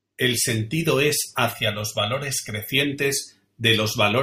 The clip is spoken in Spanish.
El sentido es hacia los valores crecientes de los valores